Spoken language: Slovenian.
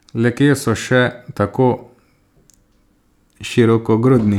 Le kje so še tako širokogrudni?